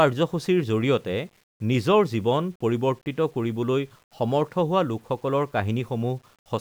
কাৰ্যসূচীৰ জৰিয়তে নিজৰ জীৱন পৰিৱৰ্তিত কৰিবলৈ সমৰ্থ হোৱা লোকসকলৰ কাহিনীসমূহ